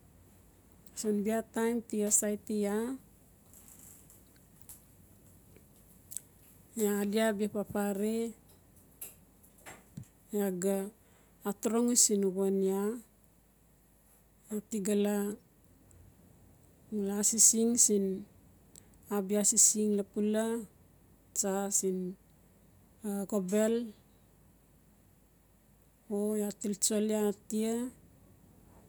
Siin bia taim ti asaiti iaa iaa adi abia papare iaa ga aturungi siin wan iaa uti gala laa asising siin abia asising lapula tsa siin xobel. O ia til tsoli atia